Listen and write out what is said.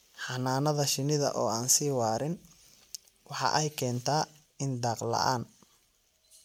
Xannaanada shinnida oo aan sii waarin waxa ay keentaa in daaq la'aan.